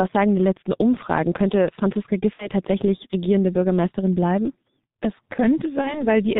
was sagen die letzten Umfragen? Könnte Franziska Giffey tatsächlich regierende Bürgermeisterin bleiben? Das könnte sein, weil die